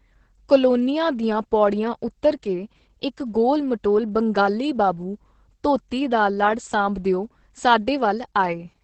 ਕਾਲੋਨੀਆਂ ਦੀਆਂ ਪੌੜੀਆਂ ਉਤਰ ਕੇ ਇਕ ਗੋਲ-ਮਟੋਲ ਬੰਗਾਲੀ ਬਾਬੂ, ਧੋਤੀ ਦਾ ਲੜ ਸਾਂਭਦਿਓ, ਸਾਡੇ ਵਲ ਆਏ.